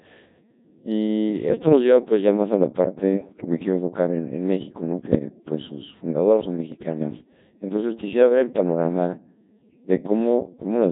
Y esto nos lleva pues ya más a la parte que me quiero enfocar en, México, ¿no? Que pues sus fundadoras son mexicanas. Entonces quisiera ver el panorama de cómo, cómo las